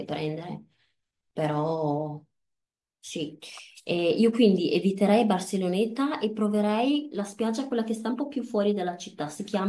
prendere, però sì. E io quindi eviterei Barceloneta e proverei la spiaggia, quella che sta un po' più fuori dalla città, si chiama